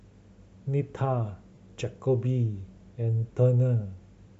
Nita Jacoby and Turner